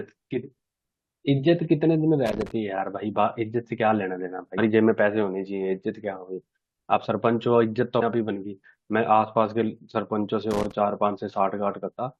इज्जत कितने दिन रह जाती है यार भाई बा इज्जत से क्या लेना देना भाई तुम्हारी जेब में पैसे होने चाहिए इज्जत क्या होगी आप सरपंच हो इज्जत तो आप ही बन गई मैं आसपास के सरपंचों से और चार पांच से साठ गांठ करता